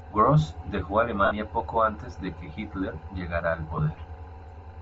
Grosz dejó Alemania poco antes de que Hitler llegara al poder.